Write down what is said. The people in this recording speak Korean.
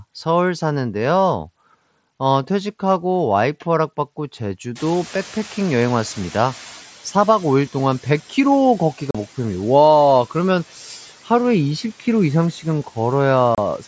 서울 사는데요. 어, 퇴직하고 와이프 허락받고 제주도 백패킹 여행 왔습니다. 4박 5일 동안 100km 걷기가 목표입니다. 와, 그러면 하루에 20km 이상씩은 걸어야